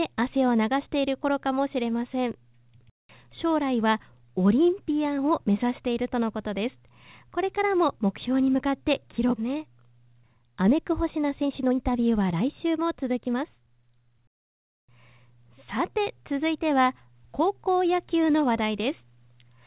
で汗を流している頃かもしれません将来はオリンピアンを目指しているとのことですこれからも目標に向かって記録ねアメク星名選手のインタビューは来週も続きますさて続いては高校野球の話題です